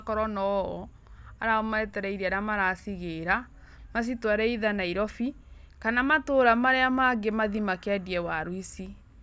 makorwo noũ arĩa metereire arĩa maracigĩra macitware either Nairobĩ kana matũra marĩa mangĩ mathĩ makendie waru ici.